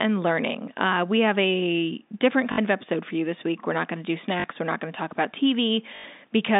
and Learning. Uh, we have a different kind of episode for you this week. We're not going to do snacks. We're not going to talk about TV